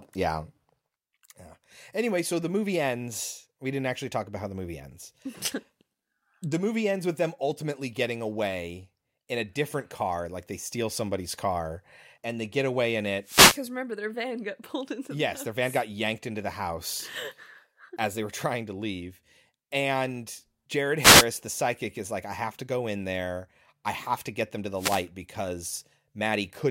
yeah. yeah. Anyway, so the movie ends. We didn't actually talk about how the movie ends. the movie ends with them ultimately getting away in a different car, like they steal somebody's car and they get away in it. Because remember, their van got pulled into. The yes, house. their van got yanked into the house as they were trying to leave, and Jared Harris, the psychic, is like, I have to go in there. I have to get them to the light because Maddie couldn't